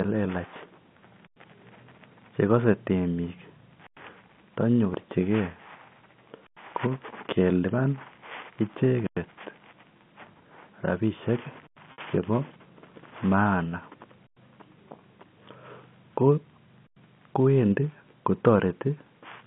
chelelach chekose temik tonyorchike ko keliban icheket rabishek chebo maana ko kwendi kotoreti